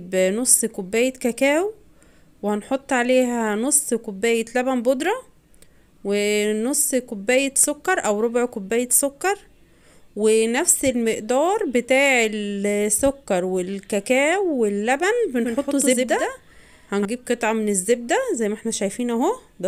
نص كوباية كاكاو وهنحط عليها نص كوباية لبن بودرة ونص كوباية سكر او ربع كوباية سكر ونفس المقدار بتاع السكر والكاكاو واللبن بنحطه زبدة هنجيب قطعة من الزبدة زي ما احنا شايفين اهو ده